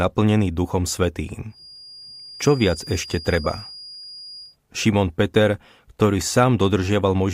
naplnení Duchom Svetým. Čo viac ešte treba? Šimon Peter, ktorý sám dodržiaval